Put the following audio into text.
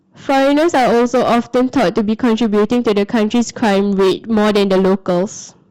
foreigners are also often thought to be contributing to the country's crime rate more than the locals